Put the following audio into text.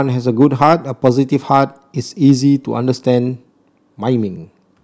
has a good heart a positive heart it's easy to understand miming